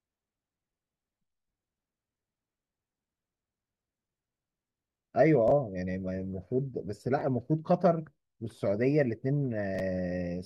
ايوه اه يعني ما- المفروض بس لا المفروض قطر والسعوديه الاثنين